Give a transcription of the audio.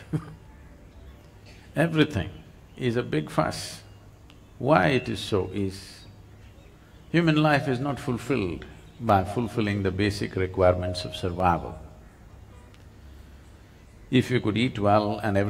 Everything is a big fuss. Why it is so is, human life is not fulfilled by fulfilling the basic requirements of survival. If you could eat well and